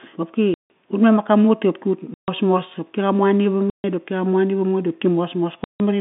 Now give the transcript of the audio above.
qopki ut memak ka mut ti qa mut mosmos. Qopki qamu ani vamge dopki qamu ani vamngo dopki mosmos koir memar